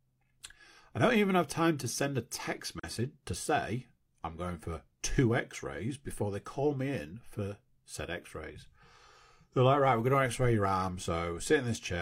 I don't even have time to send a text message to say I'm going for two x rays before they call me in for said x rays. They're like, right, we're going to x ray your arm, so sit in this chair,